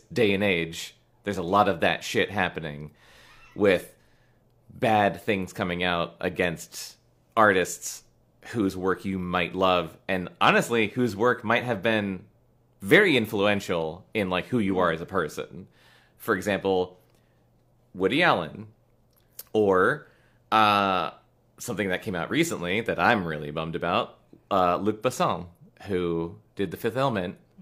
day and age, there's a lot of that shit happening with bad things coming out against artists whose work you might love and honestly whose work might have been very influential in like who you are as a person. For example, Woody Allen or uh, something that came out recently that I'm really bummed about, uh, Luc Besson, who did the Fifth Element.